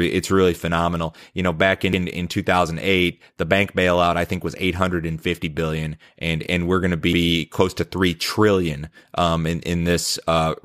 it's really phenomenal. You know, back in in 2008, the bank bailout I think was 850 billion, and and we're going to be close to three trillion um, in in this uh,